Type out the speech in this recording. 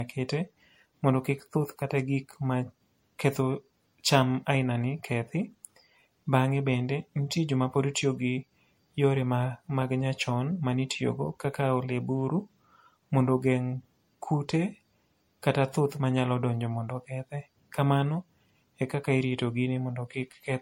kete, mondo kik thuth kata gik ma ketho cham aina ni kethi. Bangé bende, nitie joma pod tiyo gi yore ma mag nyachon, manitiyogo kaka ole buru, mondo ogeng' kute kata thuth manya donjo mondo okethe. Kamano e kaka irito gini mondo kik